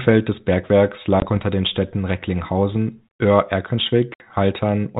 des Bergwerks lag unter den Städten Recklinghausen, Oer-Erkenschwick, Haltern